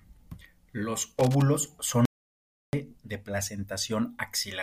Los óvulos son de placentación axilar.